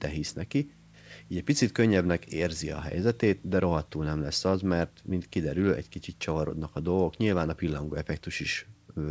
hisz neki, így egy picit könnyebbnek érzi a helyzetét, de rohadtul nem lesz az, mert mint kiderül, egy kicsit csavarodnak a dolgok, nyilván a pillangó effektus is